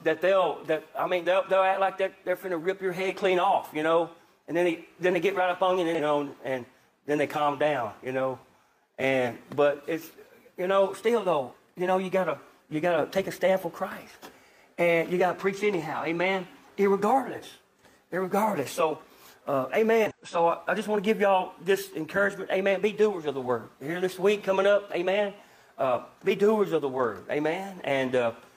that they'll that I mean they'll, they'll act like they're they're finna rip your head clean off. You know, and then they then they get right up on you and then know, and then they calm down. You know, and but it's you know still though you know you gotta you gotta take a stand for Christ and you gotta preach anyhow. Amen. Irregardless, irregardless. So, uh, amen so I, I just want to give y'all this encouragement. Amen. Be doers of the word. Here this week coming up. Amen. Uh, be doers of the word. Amen. And uh,